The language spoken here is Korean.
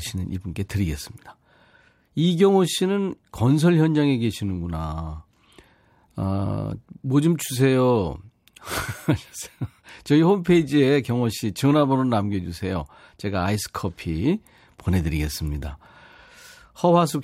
이분께 드리겠습니다. 이경호 씨는 건설 현장에 계시는구나. 아, 뭐 좀 주세요. 저희 홈페이지에 경호 씨 전화번호 남겨주세요. 제가 아이스 커피 보내드리겠습니다. 허화숙